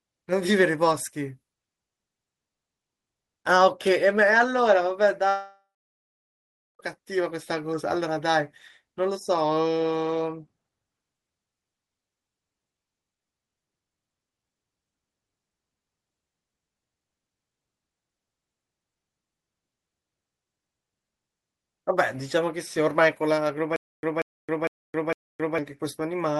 non vive nei boschi. Ah, ok. E ma- e allora, vabbè, dai, cattivo questa cosa. Allora, dai, non lo so. ehm, Vabbè, diciamo che sì, ormai con la globalizzazione anche questo animale